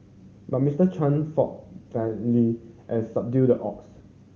but Mister Chan fought and subdued the odds